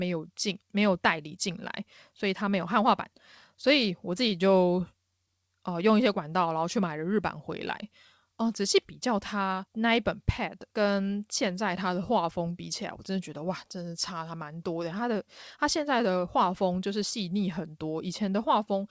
没有进，没有代理进来，所以他没有汉化版。所以我自己就哦用一些管道，然后去买了日版回来。哦，仔细比较他那一本 Pad 跟现在他的画风比起来，我真的觉得哇，真的差还蛮多的。他的他现在的画风就是细腻很多，以前的画风